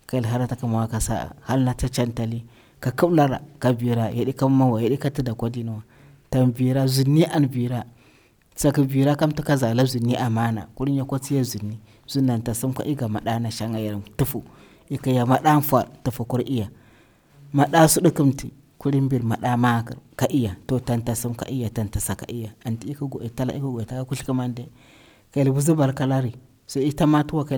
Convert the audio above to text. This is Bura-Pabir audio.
ka Hyel hara tak mwa ka sa'a, hal nati ta cantali ka kibilara ka vira, yaɗi ka mimma wa yaɗi ka tidawa kwadimwa, tan vira, bzirni zn vira tsaki vira ka mti ka zala bzirni amana, kulini yakwa tsiya bzirni, bzirni anta sim ka i ga madana shang yarn tufu, ik ya mada nfor ntufukur iya mada sudi kin mti kuling mbil mada makir ka iya to tang ka sim ka iya tanka sa ka iya anti ik goditala ik godita la kuthi kimande ka hyel visi barka lari suti ta i matiwa ka